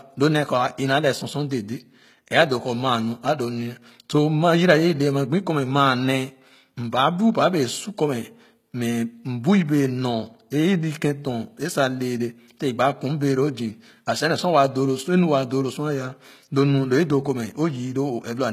a kɔ a ina a sor sor dè dé ɛɛ doo kɔ maa nu a doo nini ah so maa yira yah ile ama gbi kɔ maa nee mba bu ba é bee su kɔ mɛ m bui bee nyor e ini kèn ton é sa lɛɛlɛ sa i gbaa kum bee loo zii a siga ne sor waa é nu waa doo lo sor a yah lo nu lo é doo kɔ mɛ o yii loo